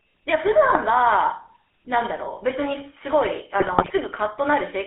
ー、いや、普段は、なんだろう。別にすごい、あの、すぐカッとなる性